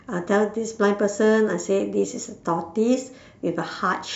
I'll tell this blind person I say this is a tortoise with a hard